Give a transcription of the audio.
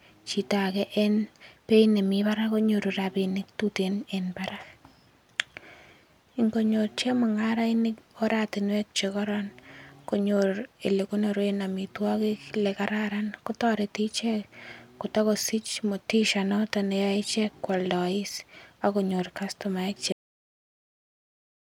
chito age en beit nemi barak konyoru rapinik tutin en barak ngonyor chemung'arainik oratinwek chekoron konyor ole konoren omitwokik ole kararan kotoreti ichek kotikosich motisha noto neyoei ichek kwoldois akonyor kastomaek chemi